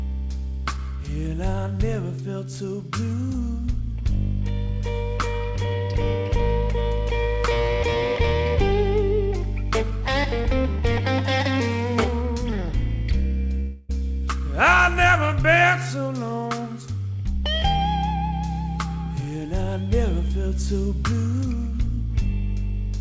and I never felt so blue. I've never been so lonesome, and I never felt so blue.